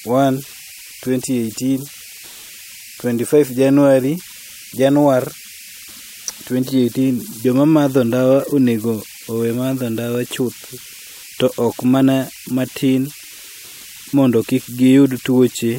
25/01/2018 25 Januar 2018 Joma madho ndawa onego owe madho ndawa chuth to ok mana matin mondo kik giyud tuoche